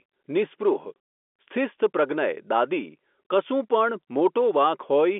નિઃસ્પૃહ, સ્થિસ્થપ્રગનય, દાદી, કસુપણ મોટો વાંક હોઈ,